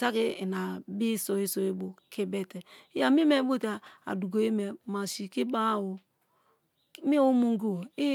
saki ma bi̠i̠ soye-soye ke ibete ya meme bo te a dugoyeme ma si̠ ke̠ iba-ao. me o omongibo i̠